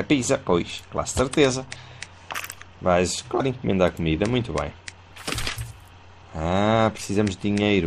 Telepisa. Pois, claro, certeza. Vais, claro, encomendar comida. Muito bem. Ah, precisamos de dinheiro.